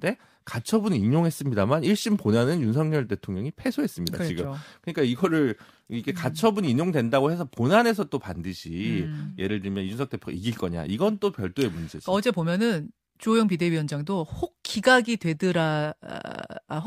가처분을 인용했습니다만 1심 본안은 윤석열 대통령이 패소했습니다. 그렇죠. 지금. 그러니까 이거를 이게 음. 가처분이 인용된다고 해서 본안에서 또 반드시 음. 예를 들면 이준석 대표 이길 거냐. 이건 또 별도의 문제죠. 어제 보면은 조영 비대위원장도 혹 기각이 되더라 아, 아,